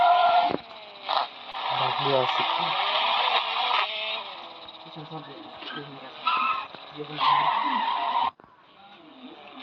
klasik. Geçen sana bir